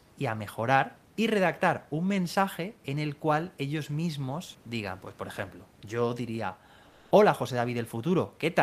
y a mejorar y redactar un mensaje en el cual ellos mismos digan, pues por ejemplo, yo diría, hola José David del futuro, ¿qué